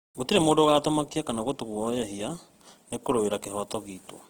Gũtirĩ mũndũ ũgũtũmakia kana gũtũguoyohia nĩkũrũĩra kĩhoto giitũ